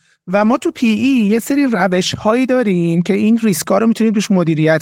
و ما تو پی ای یه سری روش هایی داریم که این ریسکا رو میتونیم توش مدیریت